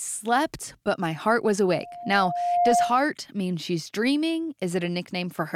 slept, but my heart was awake. Now, does heart mean she's dreaming? Is it a nickname for her